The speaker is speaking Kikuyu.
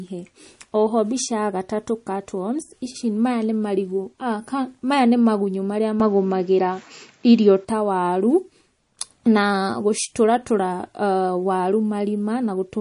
Oho mbica ya gatatũ cutworms maya nĩ marigũ maya nĩ magunyũ marĩa magũmagĩra irio ta waru, na gũcitũratũra waru marima, na gũtũma